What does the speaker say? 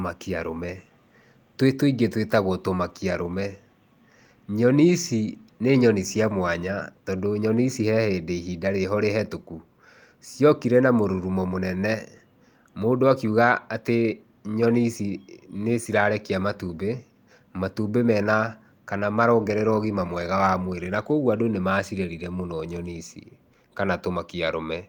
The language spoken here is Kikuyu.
kamakia arũme, twĩ tũingĩ twĩtagwo tũmakia arũme. Nyoni ici nĩ nyoni cia mwanya, tondũ nyoni ici he hĩndĩ ihinda rĩho rĩhĩtũku, ciokire na mũrurumo mũnene. Mũndũ akĩuga atĩ nyoni ici nĩcirarekia matumbĩ, matumbĩ mena kana marongerera ũgima mwega wa mwĩrĩ, na kuogwo andũ nĩmacirerire mũno nyoni ici, kana tũmakia arũme.